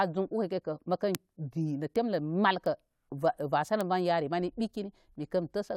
jum ar kay kay kə məkən kpi nə temlə malkə vasərənvan yare mani ɓikini mikən təsəgə